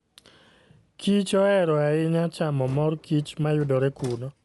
kichohero ahinya chamo mor kich ma yudore kuno.